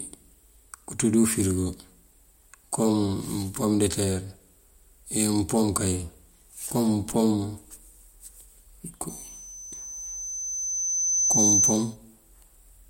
kënţú dí fërigo kom: mëmpom ndëter, ey umpom unkay, kom pom